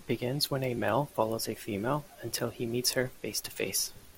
begins when a male follows a female until he meets her face-to-face.